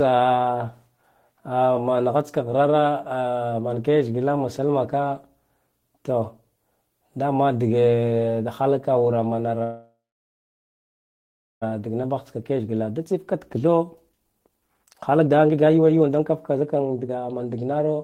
tsa naghatska ghrara manke leshgla musulmaka to damadge halaka manara dgna bakhtska leshgla da tsifka ttho halasa ngiga yu yuwanda ankafka zikan daga man dignaro